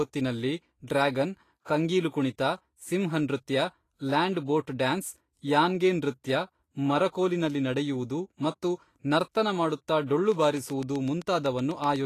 ಹೊತ್ತಿನಲ್ಲಿ ಡ್ರ್ಯಾಗನ್, ಕಂಗೀಲು ಕುಣಿತ, ಸಿಂಹ ನೃತ್ಯ, ಲ್ಯಾಂಡ್ ಬೋಟ್ ಡ್ಯಾನ್ಸ್, ಯಾನ್ಗೆ ನೃತ್ಯ, ಮರಕೋಲಿನಲ್ಲಿ ನಡೆಯುವುದು ಮತ್ತು ನರ್ತನ ಮಾಡುತ್ತಾ ಡೊಳ್ಳು ಬಾರಿಸುವುದು ಮುಂತಾದವನ್ನು